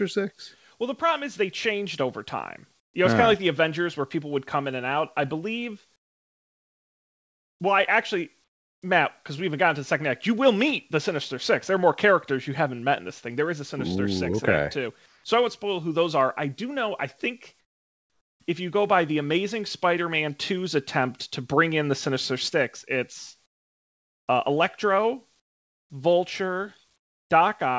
Six? Well, the problem is they changed over time. You know, it's uh. kind of like the Avengers where people would come in and out. I believe. Well, I actually, Matt, because we haven't gotten to the second act, you will meet the Sinister Six. There are more characters you haven't met in this thing. There is a Sinister Ooh, Six okay. too. So I won't spoil who those are. I do know, I think if you go by the Amazing Spider Man 2's attempt to bring in the Sinister Six, it's uh, Electro, Vulture, Doc